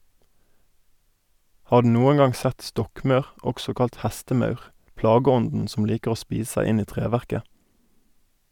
Har du noen gang sett stokkmaur, også kalt hestemaur, plageånden som liker å spise seg inn i treverket?